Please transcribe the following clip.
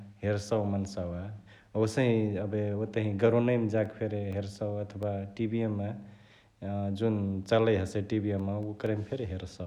हेरसउ मन्सवा ।ओसही एबे ओतही गरोनवा मै जाके फेरी हेरसउ अथवा टि.भी.या मा ,जुन चलई हसै टि.भी.या मा ओकरहिमा फेरी हेरसउ